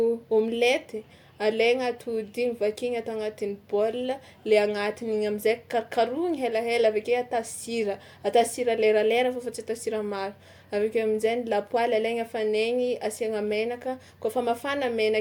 omelette alaigna atody igny vakiagna atao agnatin'ny bôla, le agnatin'igny am'zay karokarohina helahela avy ake ata sira ata sira leralera fao fa tsy atao sira maro, avy akeo amin-jainy lapoaly alaigna afanaigny asiana menaka, kaofa mafana menaka